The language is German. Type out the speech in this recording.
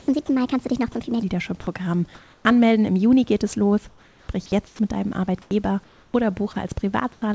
zum 7. Mai kannst du dich noch zum Female Leadership Programm anmelden. Im Juni geht es los. Sprich jetzt mit deinem Arbeitgeber oder buche als Privatzahlerin